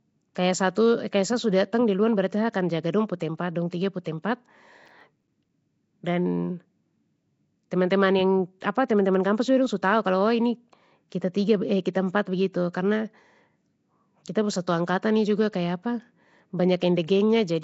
Kaya satu kaya sa su datang duluan berarti ha akan jaga dong pu tempat dong tiga pu tempat, dan, teman teman yang teman taman yang kampus juga dong su tahu kalo oh ini kita tiga kita empat begitu karna, kita pu satu angkatan ini juga kaya banyak endegengnya